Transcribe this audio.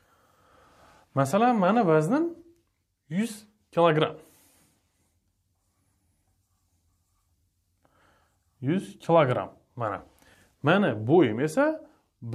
masalan mani vaznim 100 kilogramm 100 kilogramm mana mana bo'yim esa bir